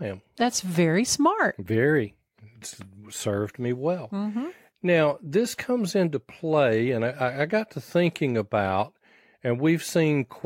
ma'am. That's very smart. Very. It's served me well. Mm-hmm. Now, this comes into play, and I, I got to thinking about and we've seen